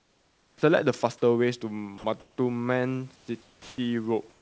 select the fastest way to Muthuraman Chetty Road